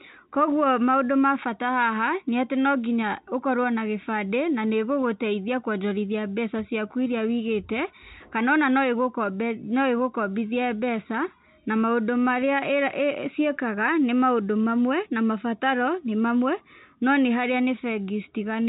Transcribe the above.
Kogwo maũndũ mabata haha nĩ atĩ no nginya ũkorwo na gĩbandĩ na nĩĩgũgũteithia kuonjorithia mbeca ciaku irĩa wĩigĩte kana o na no igũkombithie mbeca na maũndũ marĩa cĩĩkaga nĩ maũndũ mamwe na mabataro nĩ mamwe no nĩ harĩa ni bengi citiganĩte